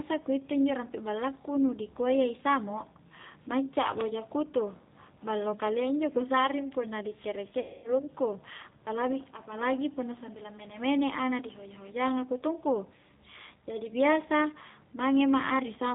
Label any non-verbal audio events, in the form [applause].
ku itte injo injo rampi ballaku nu di kuayya i samo macca akboja kutu, ballo kalia injo ku sakring [laughs] punna dikere-kerei ulungku apalabi-apalagi punna sambil ammene-mene a na di hoja-hojanga kutungku jadi biasa mange ma'a ri